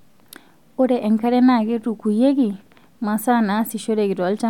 Ore enkare naa keitukuyieki masaa naasishoreki tolchanpai